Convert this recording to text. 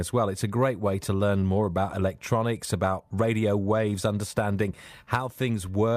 as well, it's a great way to learn more about electronics, about radio waves, understanding how things work